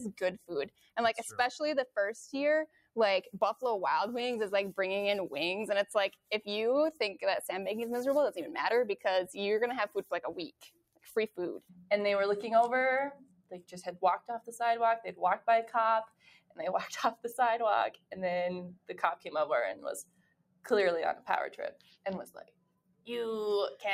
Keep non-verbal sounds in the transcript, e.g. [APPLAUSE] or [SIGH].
good food. And like That's especially true. the first year, like Buffalo Wild Wings is like bringing in wings and it's like if you think that sandbagging is miserable, it doesn't even matter because you're gonna have food for like a week, like free food. And they were looking over they just had walked off the sidewalk. They'd walked by a cop, and they [LAUGHS] walked off the sidewalk, and then the cop came over and was clearly on a power trip and was like, "You